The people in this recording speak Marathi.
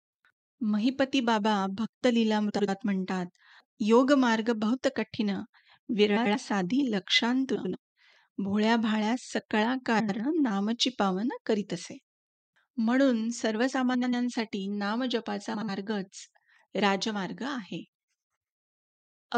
महिपती बाबा भक्त लिलामृतात म्हणतात योग मार्ग बहुत कठीण विरळा साधी लक्षांतून भोळ्या भाळ्या सकळा कारण नामची पावन करीत असे म्हणून सर्वसामान्यांसाठी नाम जपाचा मार्गच राजमार्ग आहे